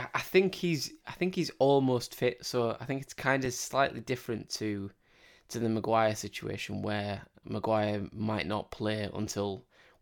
I think he's I think he's almost fit. So I think it's kind of slightly different to to the Maguire situation, where Maguire might not play until